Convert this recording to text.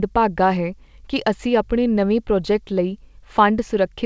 ਮੰਦਭਾਗਾ ਹੈ ਕਿ ਅਸੀਂ ਆਪਣੇ ਨਵੇਂ ਪ੍ਰੋਜੈਕਟ ਲਈ ਫੰਡ ਸੁਰੱਖਿਅਤ